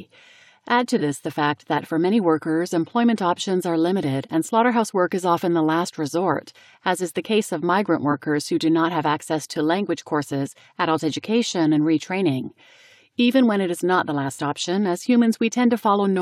Add to this the fact that for many workers, employment options are limited and slaughterhouse work is often the last resort, as is the case of migrant workers who do not have access to language courses, adult education, and retraining. Even when it is not the last option, as humans we tend to follow